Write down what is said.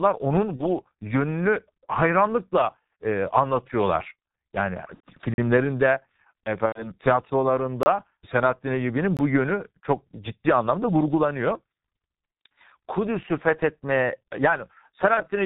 onun bu yönünü hayranlıkla e, anlatıyorlar. Yani filmlerinde efendim tiyatrolarında Selahattin Eyyubi'nin bu yönü çok ciddi anlamda vurgulanıyor. Kudüs'ü fethetme yani Selahattin